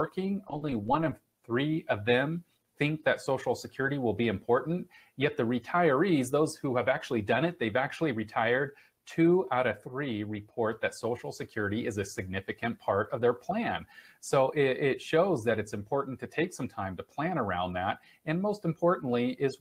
working, only one of three of them think that Social Security will be important. Yet the retirees, those who have actually done it, they've actually retired. Two out of three report that Social Security is a significant part of their plan. So it, it shows that it's important to take some time to plan around that. And most importantly, is